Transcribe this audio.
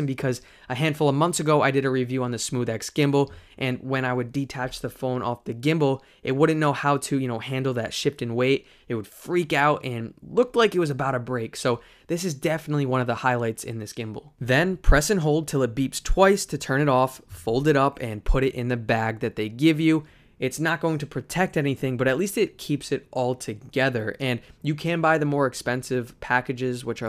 because a handful of months ago, I did a review on the SmoothX gimbal, and when I would detach the phone off the gimbal, it wouldn't know how to, you know, handle that shift in weight. It would freak out and looked like it was about to break. So this is definitely one of the highlights in this gimbal. Then press and hold till it beeps twice to turn it off, fold it up, and put it in the bag that they give you. It's not going to protect anything, but at least it keeps it all together. And you can buy the more expensive packages, which are